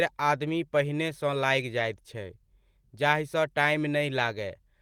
आदमी पहिनेसँ लागि जाइत छै जाहिसँ टाइम नहि लागय